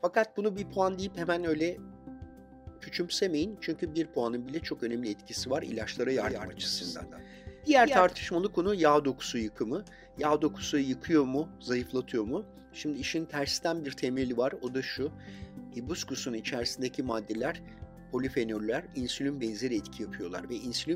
Fakat bunu bir puan deyip hemen öyle Küçümsemeyin çünkü bir puanın bile çok önemli etkisi var ilaçlara yardım açısından. Diğer tartışmalı konu yağ dokusu yıkımı. Yağ dokusu yıkıyor mu, zayıflatıyor mu? Şimdi işin tersten bir temeli var o da şu. Hibiskusun e, içerisindeki maddeler polifenoller insülin benzeri etki yapıyorlar ve insülin